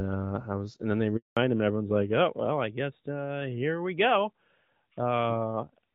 uh, I was, and then they re-signed him, and everyone's like, "Oh, well, I guess uh, here we go." Uh,